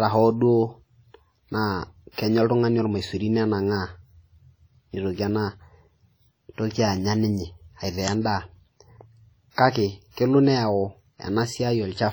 hoo duo keenya oltung'ani ormaisuri nennang'aa, neitoki eena toki aanya ninye, aitaa en'daa, kake kelo neyau eena siai olchafu,